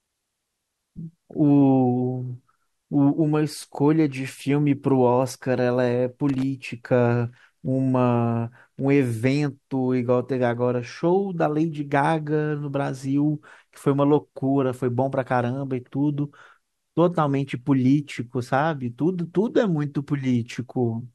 O, o- uma escolha de filme para o Oscar, ela é política. Uma, um evento, igual teve agora, show da Lady Gaga no Brasil, que foi uma loucura, foi bom pra caramba e tudo. Totalmente político, sabe? Tudo, tudo é muito político.